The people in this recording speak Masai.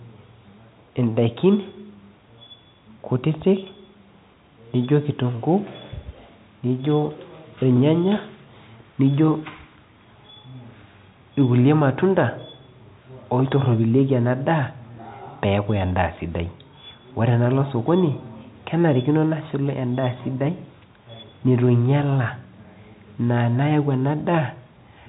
ndakini kutitik nijo kitunguu, irnyanya nijo irkulie matunda oitoropiliekj endaa leaku endaa sidai ore Paalo osokoni kenarinikoi nashilu endaa sidai na anayau enadaa